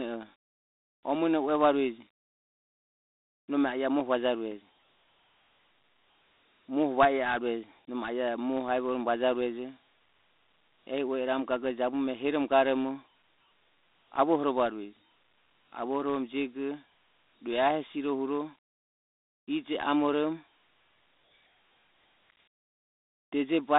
O muene uevarueje nome a i a muoho vajaruejo Muoho va i e aruejo nome a ia e muoho aevoromo muoho vajaruejo ehi ue i ramu jabume heromo ga i ramu avohorovarueje. Avohorovoromo jego rue ae hesirohuro ije amoromo deje